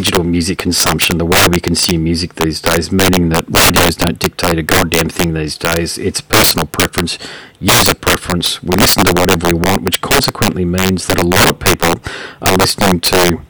digital music consumption, the way we consume music these days, meaning that radios don't dictate a goddamn thing these days. It's personal preference, user preference. We listen to whatever we want, which consequently means that a lot of people are listening to